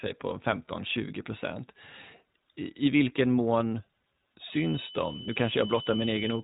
säg på 15-20 procent, i, vilken mån syns de? Nu kanske jag blottar min egen